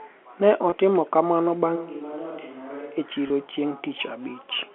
ne otimo kamano bang' gima ne otimore e chiro chieng' tich abich